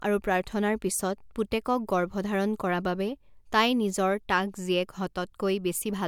আৰু প্ৰাৰ্থনাৰ পিছত পুতেকক গৰ্ভধাৰণ কৰা বাবে তাই নিজৰ তাক জীয়েকহততকৈ বেছি